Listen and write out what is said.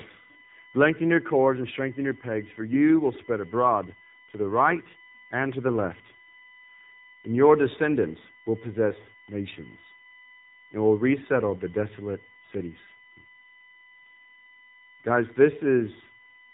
Lengthen your cords and strengthen your pegs, for you will spread abroad to the right and to the left. And your descendants will possess nations and will resettle the desolate cities. Guys, this is